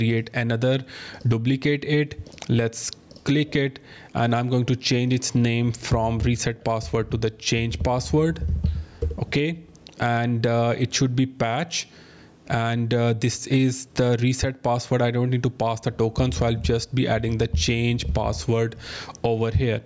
create another duplicate it let's click it and I'm going to change its name from reset password to the change password okay and uh, it should be patch and uh, this is the reset password I don't need to pass the token so I'll just be adding the change password over here